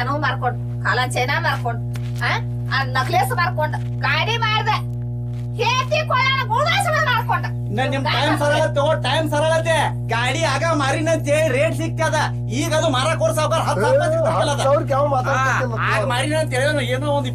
ಮಾರ್ಕೊಂಡ್ ಕಾಲ ಚೈನಾ ಮಾರ್ಕೊಂಡ್ ಆ ನಕ್ಲೇಸ್ ಮಾರ್ಕೊಂಡ್ ಗಾಡಿ ಮಾಡ್ದೆ